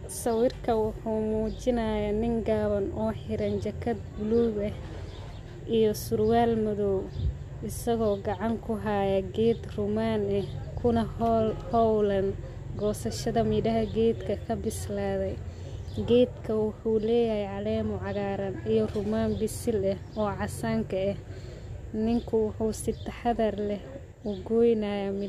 Sawirka wuxuu mujiinayaa nin gaawan o xiraan jakaad buluug ah iyo surwaal madhoow, isagoo gacan kuhaayo geed rumaan ah kunaa hoolan gosashaada geedaka miiraha leh, geedka wuxuu leyahay caleemo cagaaran iyo rumaan biisiin eh o caasanka eh, ninkuu wuxuu sii taxadhaar leh ogoynayaa